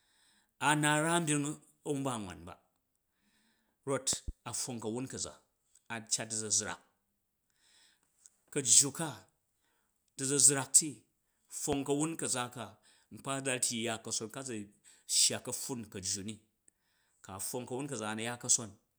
an nat ra a̱nbyring a̱wumba wan ba an nat ra a̱nbyring a̱wumba wan ba rot a pfong ka̱wun ka̱za, a cat du̱zuzrak ka̱jju ka du̱zuzrak ti, pfong ka̱wun ka̱za ka nkpa za tyi ya ka̱son zka zu shya ka̱pffun ka̱jju ni, ka pfong ka̱wan ka̱za a̱ nu ya kason,